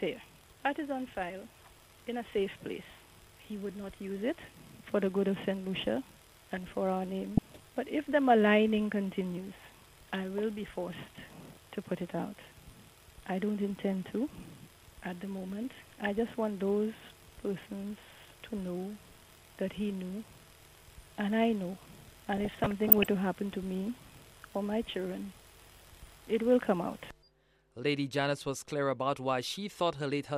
affair. That is on file in a safe place he would not use it for the good of St. Lucia and for our name. But if the maligning continues, I will be forced to put it out. I don't intend to at the moment. I just want those persons to know that he knew and I know. And if something were to happen to me or my children, it will come out. Lady Janice was clear about why she thought her late